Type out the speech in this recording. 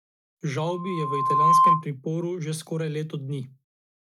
Žavbi je v italijanskem priporu že skoraj leto dni.